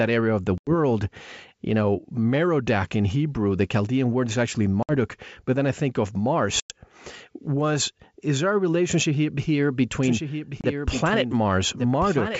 that area of the world. You know, Merodach in Hebrew, the Chaldean word is actually Marduk. But then I think of Mars. Was, is there a relationship here between the planet Mars, Marduk,